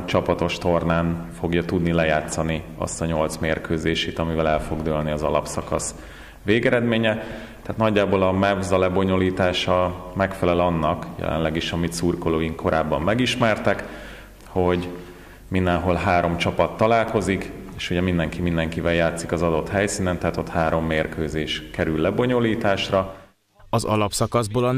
csapatos tornán fogja tudni lejátszani azt a nyolc mérkőzését, amivel el fog dőlni az alapszakasz végeredménye. Tehát nagyjából a MEVZA lebonyolítása megfelel annak jelenleg is, amit szurkolóink korábban megismertek, hogy mindenhol három csapat találkozik, és ugye mindenki mindenkivel játszik az adott helyszínen, tehát ott három mérkőzés kerül lebonyolításra. Az alapszakaszból a